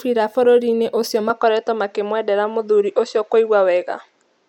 mũbira bũrũrinĩ ũcio makoretwo makĩmwendera mũthuri ũcio kũigua wega.